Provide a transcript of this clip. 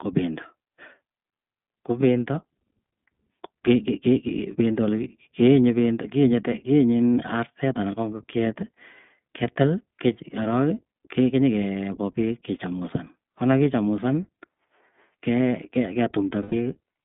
kongokero choronok, chechuu komwae, komwachin choronok chun alak kolech ikere chicho. Chicho ko poisyei yae kasiti amatache chii, ako chii nekaran akotinye ng'alek cheche ngong'alalun kotiganin kolechiinii ngeai nii. Ngetakchigei yuu akeyai kasit neuni, kokaron kegere sapet kokakonyo kotogos sapet, konoto nepaipachin, choronok chuk